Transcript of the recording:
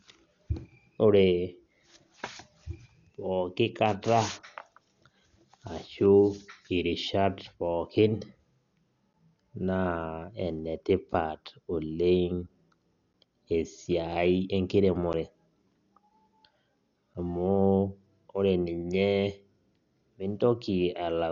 Ore pooki kata arashu irishat pookin na enetipat oleng esiai enkiremore amu ninye mintoki